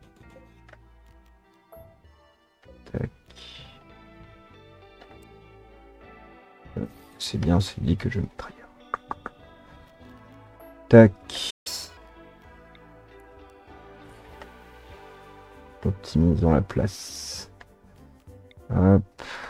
c'est bien, c'est dit que je me trahir. Tac. Optimisons la place. Hop.